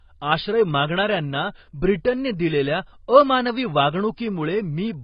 आश्रय मागणाऱ्यांना ब्रिटनने दिलेल्या अमानवी वागणुकीमुळे मी